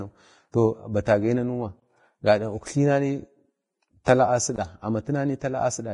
toh bataga nanauwa gada uktlinanai tala asida amatina tla asida